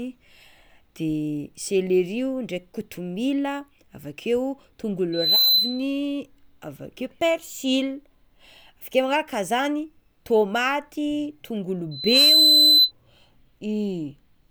de selery, ndraiky kotomila, avakeo tongolo raviny avekeo persil, avakeo magnaraka zany persil tongolo be o,